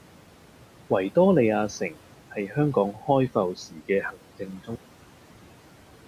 維多利亞城係香港開埠時嘅行政中心